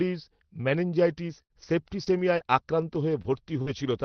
meningitis, সেপ্টিসিমিয়ায়, আক্রান্ত হয়ে, ভর্তি হয়েছিল